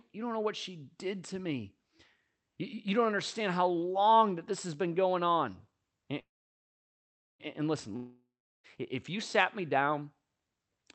you don't know what she did to me. You don't understand how long that this has been going on. And listen, If you sat me down